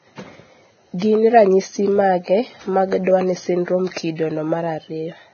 gin ranyisi mage mag Duane syndrome kido no mar ariyo